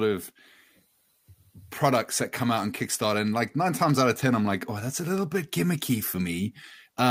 of products that come out on Kickstarter, and like nine times out of ten, I'm like, oh, that's a little bit gimmicky for me.